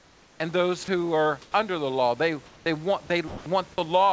And those who are under the law, they, they, want, they want the